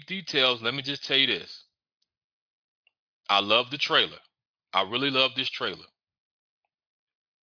details, let me just tell you this. I love the trailer. I really love this trailer.